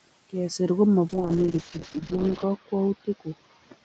Kesir ko mabwoni kityo ipu kakwoutikuk